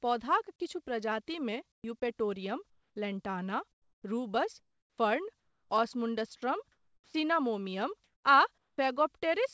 पौधाक किछु प्रजातिमे Eupatorium, Lantana, Rubus, fern, Osmundastrum cinnamomeum आ फेगोप्टेरिस